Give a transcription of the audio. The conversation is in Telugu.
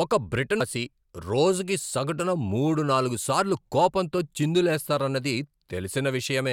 ఒక బ్రిటన్ వాసి రోజుకు సగటున మూడు, నాలుగు సార్లు కోపంతో చిందులేస్తారన్నది తెలిసిన విషయమే.